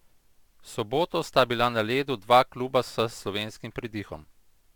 V soboto sta bila na ledu dva kluba s slovenskim pridihom.